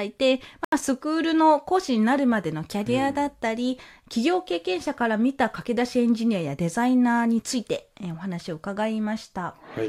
いて、まあ、スクールの講師になるまでのキャリアだったり、うん、企業経験者から見た駆け出しエンジニアやデザイナーについて、えお話を伺いました。はい。